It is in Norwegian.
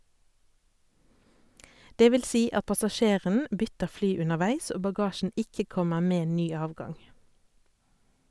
Det vil si at passasjeren bytter fly underveis og bagasjen ikke kommer med ny avgang.